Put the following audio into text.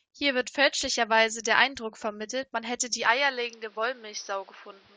Hier wird fälschlicherweise der Eindruck vermittelt, man hätte die eierlegende Wollmilchsau gefunden.